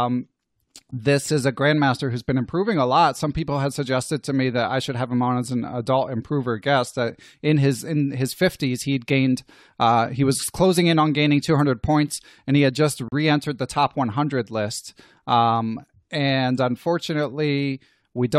Um, this is a grandmaster who's been improving a lot. Some people had suggested to me that I should have him on as an adult improver guest. That in his in his fifties, he'd gained, uh, he was closing in on gaining 200 points, and he had just re-entered the top 100 list. Um, and unfortunately, we